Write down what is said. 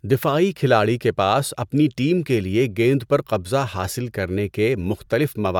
دفاعی کھلاڑی کے پاس اپنی ٹیم کے لیے گیند پر قبضہ حاصل کرنے کے مختلف